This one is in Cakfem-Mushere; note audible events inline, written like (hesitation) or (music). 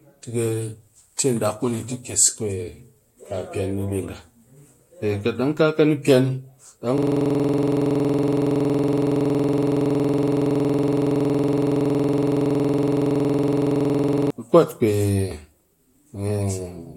chin dak kuni ɓe kɨ es (hesitation) kapiyan ni nga. pe katdang kaa ni pa'ani dang ka kat